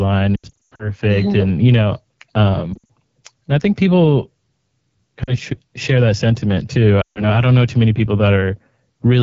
line is perfect, and you know, um, and I think people kind sh- share that sentiment too. I don't know too many people that are really